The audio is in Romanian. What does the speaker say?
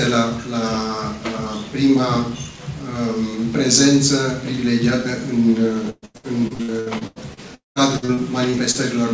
la, la, la prima um, prezență privilegiată în, uh, în uh, cadrul manifestărilor